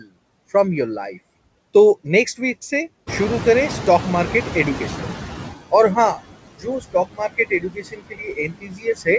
from your life तो next week से शुरू करें स्टॉक मार्केट एडुकेशन और हाँ जो स्टॉक मार्केट एडुकेशन के लिए एंथ्यूजियस है